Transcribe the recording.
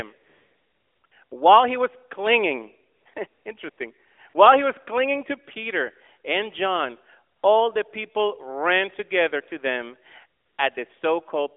While he was clinging, interesting, while he was clinging to Peter and John, all the people ran together to them at the so called